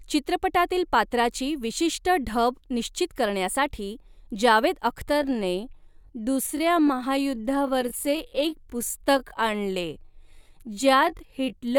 चित्रपटातील पात्राची विशिष्ट ढब निश्चित करण्यासाठी जावेद अख्तरने दुसऱ्या महायुद्धावरचे एक पुस्तक आणले, ज्यात